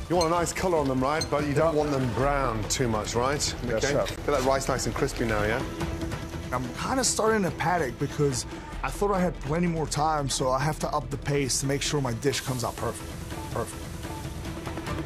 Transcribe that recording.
You want a nice colour on them, right? But you don't want them brown too much, right? Yes, okay. Chef. Get that rice nice and crispy now, yeah? I'm kind of starting to panic because I thought I had plenty more time, so I have to up the pace to make sure my dish comes out perfect.